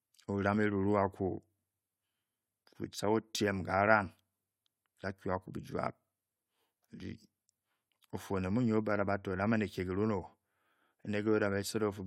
torbe ofu onel mu okia ba tor bolin oh ne ga fu